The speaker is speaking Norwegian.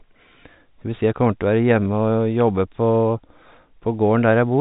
Det vil si, jeg kommer til å være hjemme og jobbe på på gården der jeg bor.